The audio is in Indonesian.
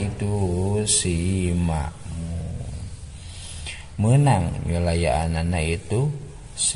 itu si makmum menang nyulayaan anak itu